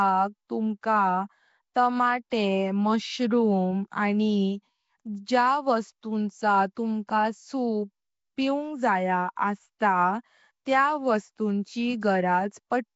तुमका टमाटे, मशरूम आनी ज्या वस्तुन्चा तुमका सूप पिवंग जाया असता त्या वस्तुन्ची गरज